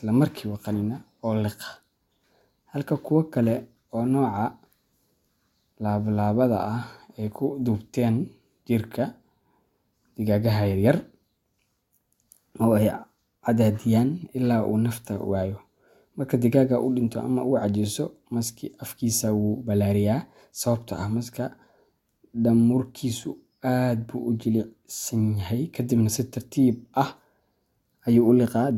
markiiba qaniina oo liqa, halka kuwa kale oo nooca laab-labada ah ay ku duubtaan jirka digaagga yaryar oo ay cadaadiyaan ilaa uu ka neefta waayo. Marka digaagga uu dhinto ama uu caajiso, masku afkiisa wuu balaariyaa sababtoo ah maska daamurkiisu aad buu u jilicsan yahay kadibna si tartiib ah ayuu u liqaa